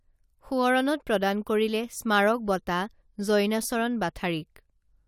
সোৱৰণত প্ৰদান কৰিলে স্মাৰক বঁটা জইনাচৰণ বাথাৰীক